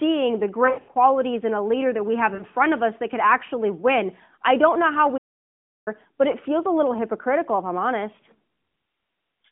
seeing the great qualities in a leader that we have front of us that could actually win. I don't know how we here, but it feels a little hypocritical if I'm honest.